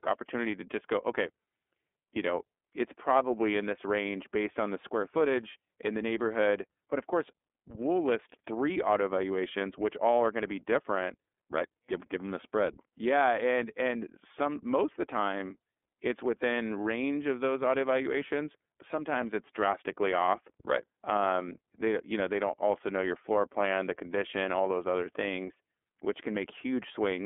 opportunity to just go, okay, you know, it's probably in this range based on the square footage in the neighborhood. But of course, we'll list three auto valuations, which all are going to be different. Right. Give give them the spread. Yeah, and and some most of the time, it's within range of those auto valuations sometimes it's drastically off. Right. Um, they you know they don't also know your floor plan, the condition, all those other things, which can make huge swings.